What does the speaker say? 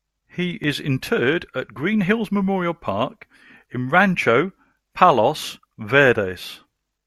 He is interred at Green Hills Memorial Park in Rancho Palos Verdes.